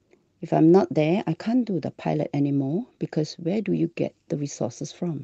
if I'm not there I can't do the pilot anymore because where do you get the resources from